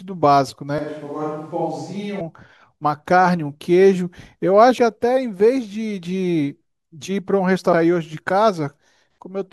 do básico, né? Tipo, eu gosto de um pãozinho, uma carne, um queijo. Eu acho que até em vez de, de, de ir para um restaurante sair hoje de casa, como eu tô